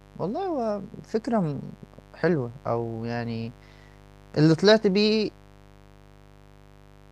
والله هو فكرة م- حلوة او يعني اللي طلعت بيه